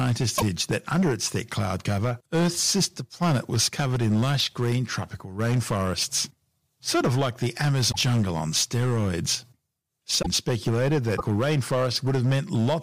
scientists envisaged that under its thick cloud cover, Earth's sister planet was covered in lush green tropical rainforests sort of like the Amazon jungle on steroids. Some speculated that tropical rainforests would have meant lots